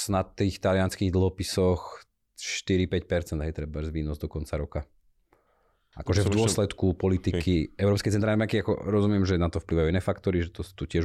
na tých talianských dlhopisoch 4-5%, hej, treba výnos do konca roka. Akože v dôsledku politiky okay. Európskej centrálnej banky, ako rozumiem, že na to vplyvajú iné faktory, že to tu tiež